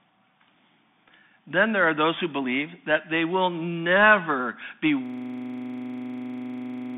Then there are those who believe that they will never be to